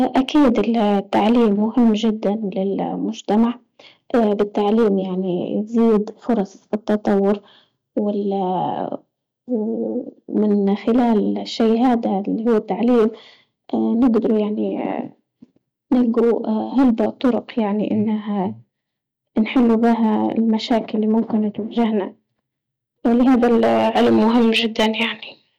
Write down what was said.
أكيد ال- التعليم مهم جدا للمجتمع بالتعليم يعني تزيد فرص التطور، وال- ومن خلال الشي هادا اللي هو التعليم نقدروا يعني نلقوا هلبة طرق يعني إنها نحلوا بها المشاكل اللي ممكن تواجهنا، لهذا العلم مهم جدا يعني.